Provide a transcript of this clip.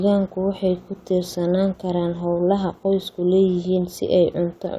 deegaanku waxay ku tiirsanaan karaan hawlaha qoysku leeyihiin si ay cunto